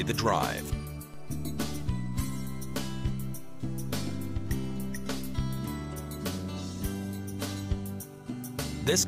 the drive. This